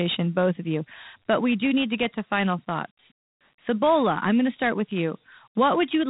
both of you. But we do need to get to final thoughts. So Bola, I'm going to start with you. What would you